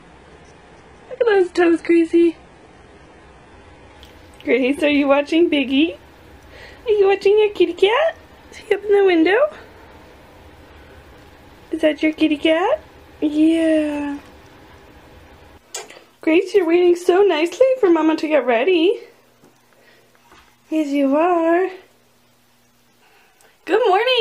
at those toes, Gracie. Grace, are you watching Biggie? Are you watching your kitty cat? Is he up in the window? Is that your kitty cat? Yeah. Grace, you're waiting so nicely for Mama to get ready. Yes, you are. Good morning!